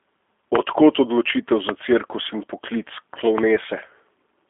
Od kod odločitev za cirkus in poklic klovnese?